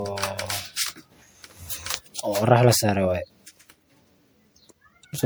oo orax lasaare mida